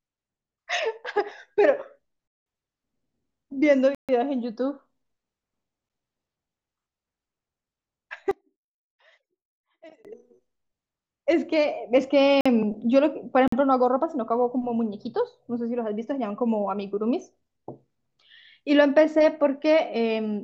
pero viendo videos en YouTube. Eh, Es que, es que mm, yo, lo por ejemplo, no hago ropa, sino que hago como muñequitos. No sé si los has visto, se llaman como amigurumis. Y lo empecé porque eh,